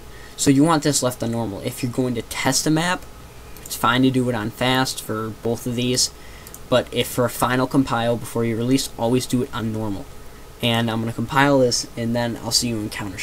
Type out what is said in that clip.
So you want this left on normal. If you're going to test a map, it's fine to do it on fast for both of these, but if for a final compile before you release, always do it on normal. And I'm going to compile this, and then I'll see you in